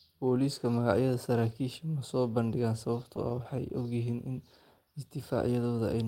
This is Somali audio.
Boolisku magacyada saraakiishaas ma soo bandhigin sababtoo ah waxay ogyihiin in isdifaacyadooda ay